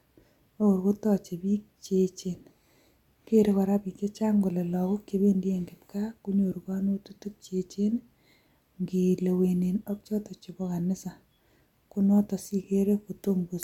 Neo kotache biik che echen, keree kora biiik chechang kolelagok che bendien kipgaa konyoru kanetutik che echen ngilewenen ak choto chebo kanisa. Konoto sigeree kotom